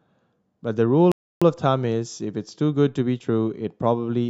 but the rule of thumb is if it's too good to be true it probably